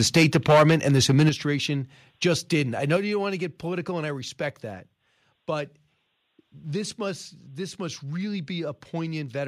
the State Department and this administration just didn't. I know you don't want to get political, and I respect that, but this must this must really be a poignant